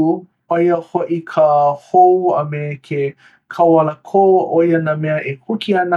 ʻoia hoʻi ka hou a me ke kauō alakō ʻoia nā mea e huki ana